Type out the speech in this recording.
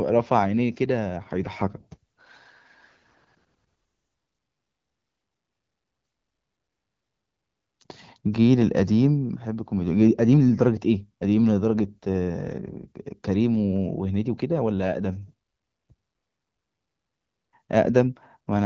رفع عينيه كده هيضحكك الجيل القديم بحب الكوميديا الجيل- قديم لدرجه ايه قديم لدرجه آه، كريم وهنيدي وكده ولا اقدم اقدم ما